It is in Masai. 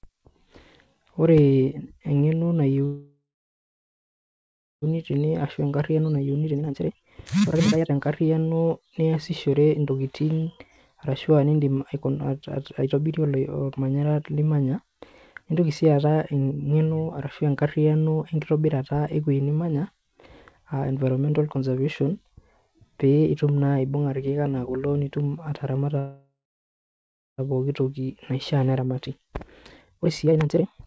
Ore eng'eno nayieuni tene ashu enkarriyiano nayieuni tene naa njere, ore ake metaa yata enkarriyiano niasishore intokiting, arashua nidim aitobirie ormanyara limanya, nintoki si aata eng'eno arashu enkarriyiano enkitobirata ewei nimanya, ah environmental conservation pee itum naa aibung'a irkeek enaa kulo nitum ataramata pooki toki naishaa neramati. Ore si ai na njere,